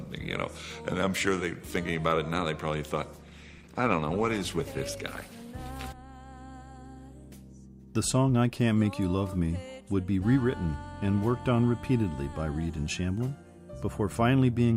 something, you know. And I'm sure they, thinking about it now, they probably thought, I don't know, what is with this guy? The song I Can't Make You Love Me would be rewritten and worked on repeatedly by Reid and Shamblin before finally being